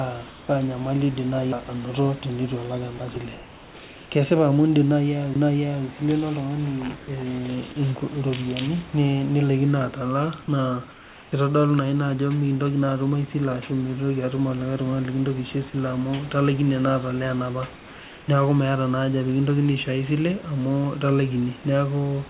kaa nyamali aayaki indim naaji aisileno oltung'ani nkuti ropiyiani nilaikino naaji atalaa, kitodolu naa ina ajo mintoki naa atum enkae sile Ashu mintoki atum olikae tung'ani lintoki aisho esile amu italaikine atalaa enapa neeku meeta haja peekintokini aisho esile amuu italaikine neeku